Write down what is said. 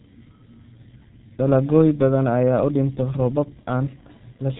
Dalagyo badan ayaa u dhinta roobab aan la